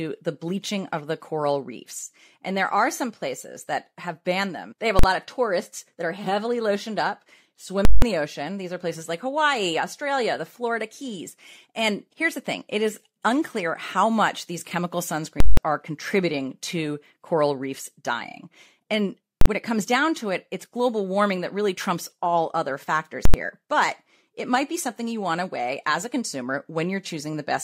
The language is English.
the bleaching of the coral reefs. And there are some places that have banned them. They have a lot of tourists that are heavily lotioned up swimming in the ocean. These are places like Hawaii, Australia, the Florida Keys. And here's the thing. It is unclear how much these chemical sunscreens are contributing to coral reefs dying. And when it comes down to it, it's global warming that really trumps all other factors here. But it might be something you want to weigh as a consumer when you're choosing the best